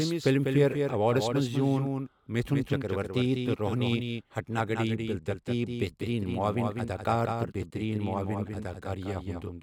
ترٕٛہمس Filmfare awards منٛز زیوٗن متھن چکرورتی تہٕ روہنی ہٹانگڈی بِلترتیٖب بہتٔریٖن معاون اداکار تہٕ بہتٔرین معاون اداکارایہ ہنٛد